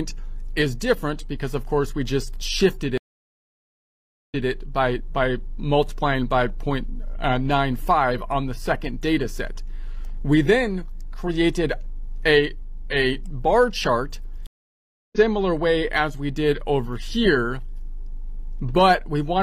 is different because of course we just shifted it by, by multiplying by uh, 0.95 on the second data set. We then created a, a bar chart similar way as we did over here, but we wanted